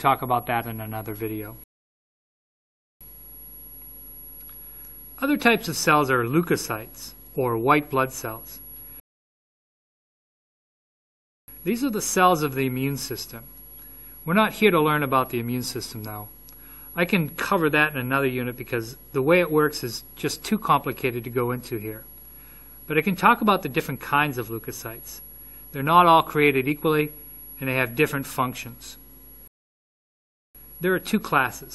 talk about that in another video. Other types of cells are leukocytes or white blood cells. These are the cells of the immune system. We're not here to learn about the immune system now. I can cover that in another unit because the way it works is just too complicated to go into here. But I can talk about the different kinds of leukocytes. They're not all created equally and they have different functions. There are two classes